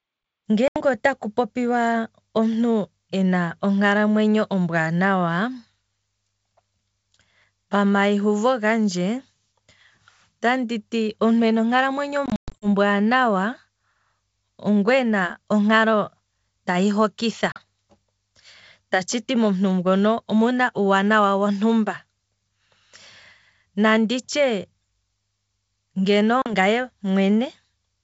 Ngeenge otaku popiwa omuntu ena onkalamwenyo ombwaanawa pama yi yuvo gandje otanditi, omuntu ena onkalamwenyo ombwaanawa ongu ena onkalo tayi hokitha, ta tshiti momuntu ngono ena uuwanawa wontumba, nanditye nande pamwe ongaye,